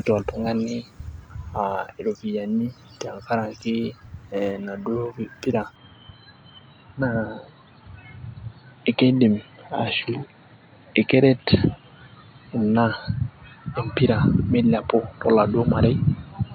oltungani iropiyiani, tenkarak enaduoo pira. naa kidim ekeret ina empira milepu toladuo marei.